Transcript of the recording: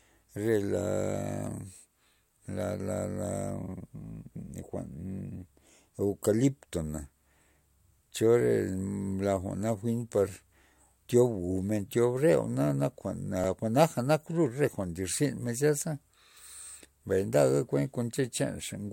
la- la- la thi jwa'n eukaliptona chore la jwa'na jwi'n par tyob jwu'men tyob re jwa'na na jwa'na jwa'najana lud jwa'n nlir zynmen zyasa, mbay nda kuent chan rexa